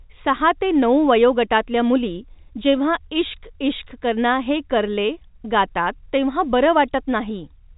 सहा ते नऊ वयोगटातल्या मुली जेव्हा इश्क इश्क करना है करले गातात तेव्हा बरं वाटत नाही.